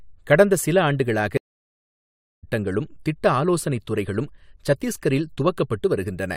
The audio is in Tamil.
கடந்தசில ஆண்டுகளாக திட்டங்களும் திட்ட ஆலோசனைத் துறைகளும் சத்தீஸ்கரில் துவக்கப்பட்டு வருகின்றன.